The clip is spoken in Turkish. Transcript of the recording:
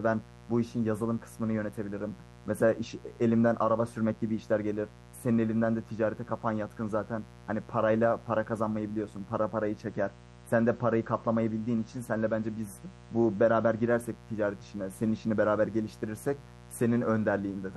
ben bu işin yazılım kısmını yönetebilirim. Mesela iş, elimden araba sürmek gibi işler gelir. Senin elinden de ticarete kafan yatkın zaten. Hani parayla para kazanmayı biliyorsun. Para parayı çeker. Sen de parayı katlamayı bildiğin için senle bence biz bu beraber girersek ticaret işine, senin işini beraber geliştirirsek senin önderliğinde